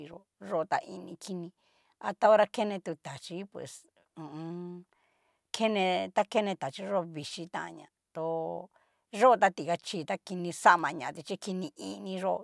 yo'o, yo ta ini kini a ta hora kene tu tachí pues hu u un. kene ta kene tachí yó vixhí tanña tó yo'o ta tiaxhí ta kini xama ñati, chi kini iniyó